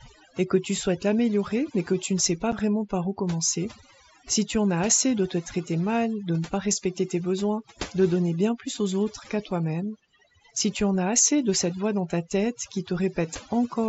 et que tu souhaites l'améliorer mais que tu ne sais pas vraiment par où commencer, si tu en as assez de te traiter mal, de ne pas respecter tes besoins, de donner bien plus aux autres qu'à toi-même, si tu en as assez de cette voix dans ta tête qui te répète encore